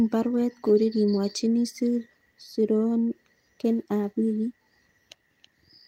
baruet Korir imwachini siiroonken ab wikiit